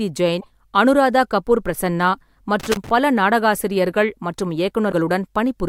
ஜெயின், அனுராதா கபூர் பிரசன்னா மற்றும் பல நாடகாசிரியர்கள் மற்றும் இயக்குனர்களுடன்